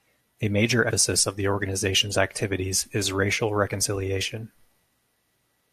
A major emphasis of the organization's activities is racial reconciliation.